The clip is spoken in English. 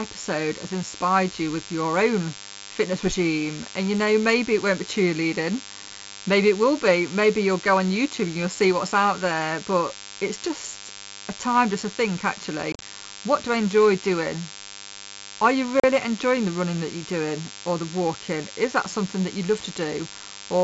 episode has inspired you with your own fitness regime. And you know, maybe it won't be cheerleading, maybe it will be. Maybe you'll go on YouTube and you'll see what's out there. But it's just a time just to think actually what do I enjoy doing? Are you really enjoying the running that you're doing or the walking? Is that something that you love to do?